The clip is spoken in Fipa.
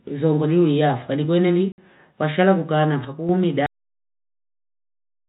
zongo liwi yafu. Kali kwenye ni washala kukana pakuumi dawa,